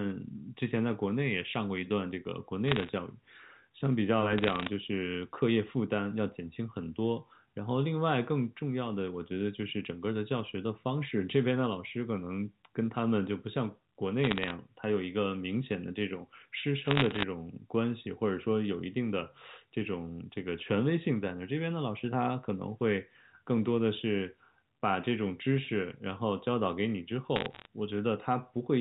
们之前在国内也上过一段这个国内的教育，相比较来讲，就是课业负担要减轻很多。然后另外更重要的，我觉得就是整个的教学的方式，这边的老师可能跟他们就不像国内那样，他有一个明显的这种师生的这种关系，或者说有一定的这种这个权威性在那儿。这边的老师他可能会更多的是。把这种知识然后教导给你之后，我觉得他不会